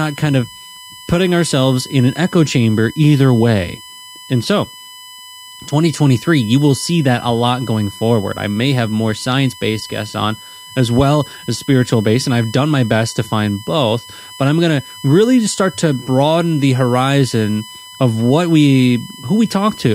not kind of putting ourselves in an echo chamber either way. And so 2023, you will see that a lot going forward. I may have more science based guests on as well as spiritual based, and I've done my best to find both, but I'm going to really start to broaden the horizon of what we who we talk to